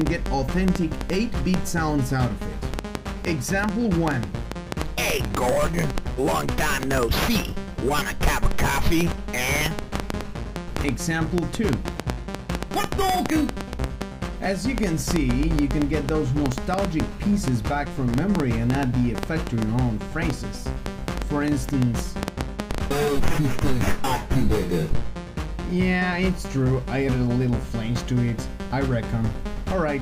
get authentic 8-bit sounds out of it. Example 1. Hey Gordon, long time no see. Want a cup of coffee, eh? Example 2. What talking? As you can see, you can get those nostalgic pieces back from memory and add the effect to your own phrases. For instance, all systems activated. Yeah, it's true. I added a little flange to it, I reckon. Alright,